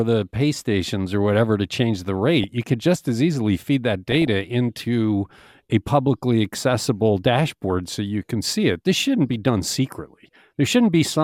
the pay stations or whatever to change the rate, you could just as easily feed that data into a publicly accessible dashboard so you can see it. This shouldn't be done secretly. There shouldn't be some